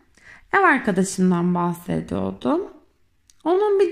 ev arkadaşından bahsediyordum. Onun bir de